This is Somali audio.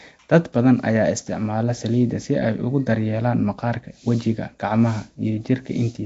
Dad badan ayaa isticmaala saliidda si ay ugu daryeelaan maqaarka wajiga, gacmaha, iyo jirka intiisa